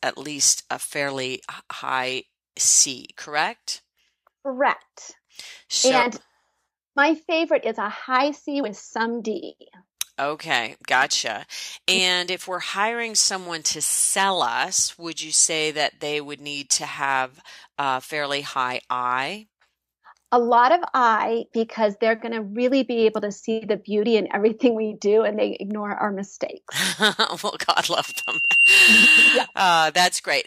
at least a fairly high C, correct? Correct. So, and my favorite is a high C with some D. Okay, gotcha. And if we're hiring someone to sell us, would you say that they would need to have a fairly high I? a lot of I because they're going to really be able to see the beauty in everything we do and they ignore our mistakes. well, God love them. yeah. uh, that's great.